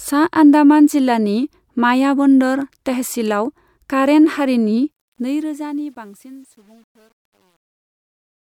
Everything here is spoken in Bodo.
सा आन्डामान जिल्लानि मायाबन्दर तहसीलआव कारेन हारिनि नैरोजानि बांसिन सुबुंफोर थायो, जायफोरनि